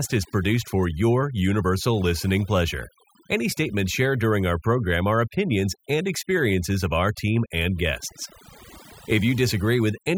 is produced for your universal listening pleasure. Any statements shared during our program are opinions and experiences of our team and guests. If you disagree with any